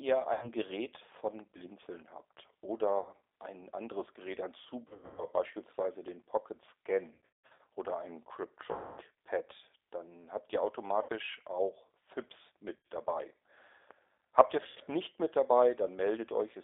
ihr ein Gerät von Blinzeln habt oder ein anderes Gerät an Zubehör, beispielsweise den Pocket Scan oder ein Cryptronic Pad, dann habt ihr automatisch auch FIPS mit dabei. Habt ihr vielleicht nicht mit dabei, dann meldet euch,